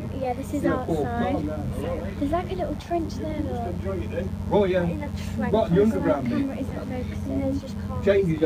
Yeah, this is outside. There's like a little trench there though. yeah. In a trench. Right, the underground. The camera not focusing. There's just cars. Changes